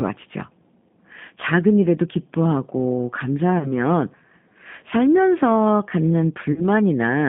좋아지죠. 작은 일에도 기뻐하고 감사하면 살면서 갖는 불만이나